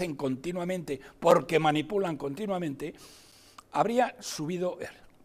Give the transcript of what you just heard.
hacen continuamente porque manipulan continuamente, habría subido